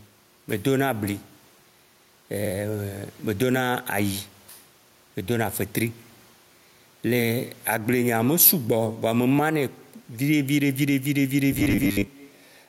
mdona bli, medona ayi, medona fetri le agble nyea, mesugbɔ o kpoa me manɛ viɖe, viɖe, viɖe, viɖe, viɖe.